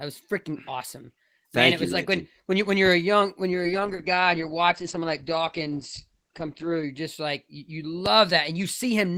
That was freaking awesome. Thank Man, it was you, like when when you when you're a young when you're a younger guy and you're watching someone like Dawkins come through, you're just like you, you love that and you see him